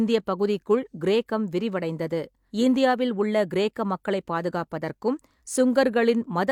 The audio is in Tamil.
இந்தியப் பகுதிக்குள் கிரேக்கம் விரிவடைந்தது, இந்தியாவில் உள்ள கிரேக்க மக்களைப் பாதுகாப்பதற்கும், சுங்கர்களின் மதத்